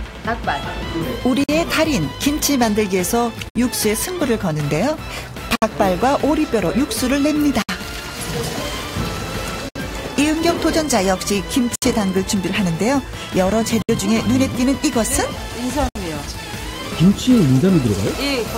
닭발. 우리의 달인 김치 만들기에서 육수의 승부를 거는데요. 닭발과 오리뼈로 육수를 냅니다. 이은경 도전자 역시 김치 담글 준비를 하는데요. 여러 재료 중에 눈에 띄는 이것은 인삼이요. 김치에 인삼이 들어가요? 예,